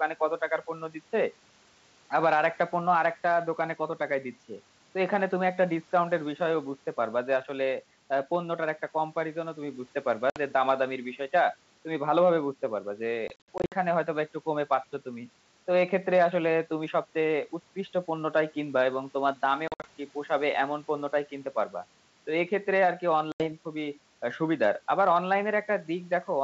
দোকানে কত টাকার পণ্য দিচ্ছে আবার আরেকটা পণ্য আরেকটা দোকানে কত টাকায় দিচ্ছে তো এখানে তুমি একটা ডিসকাউন্টের বিষয়ও বুঝতে পারবা যে আসলে আহ, পণ্যটার একটা কম্পারিজনও তুমি বুঝতে পারবা যে দামাদামির বিষয়টা তুমি ভালোভাবে বুঝতে পারবা যে ওইখানে হয়তো বা একটু কমে পাচ্ছ তুমি তো এক্ষেত্রে আসলে তুমি সবচেয়ে উৎকৃষ্ট পণ্যটাই কিনবা এবং তোমার দামেও আর কি পোষাবে এমন পণ্যটাই কিনতে পারবা তো এক্ষেত্রে আর কি অনলাইন খুবই আহ, সুবিধার আবার অনলাইনের একটা দিক দেখো